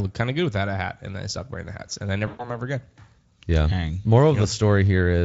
look kind of good without a hat. And then I stopped wearing the hats, and I never ever again. Yeah. Dang. Moral of the story here